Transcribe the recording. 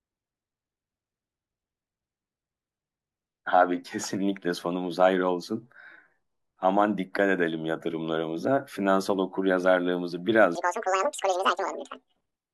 Abi kesinlikle sonumuz hayır olsun. Aman dikkat edelim yatırımlarımıza. Finansal okuryazarlığımızı birazcık olsun kullanalım. Psikolojimize hakim olalım lütfen.